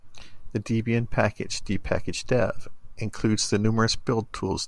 The Debian package "dpkg-dev" includes the numerous build tools